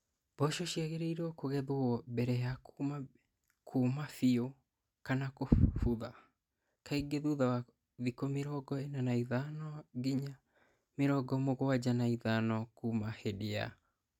Mboco ciagĩrĩrie kũgethwo mbere ya kuuma bio kana kũbutha, kaingĩ thutha wa thikũ mĩrongo ĩna na ithano nginya mĩrongo mũgwanja na ithano kuuma hĩndĩ ya